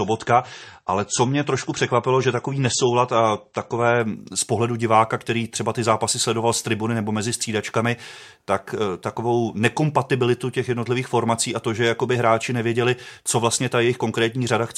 Sobotka, ale co mě trošku překvapilo, že takový nesoulad a takové z pohledu diváka, který třeba ty zápasy sledoval z tribuny nebo mezi střídačkami, tak eh, takovou nekompatibilitu těch jednotlivých formací a to, že jakoby hráči nevěděli, co vlastně ta jejich konkrétní řada chce